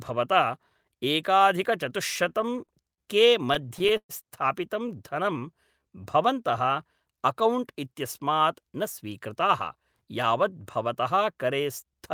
भवता एकाधिकचतुश्शतं के मध्ये स्थापितं धनं भवन्तः अकौण्ट् इत्यस्मात् न स्वीकृताः, यावत् भवतः करे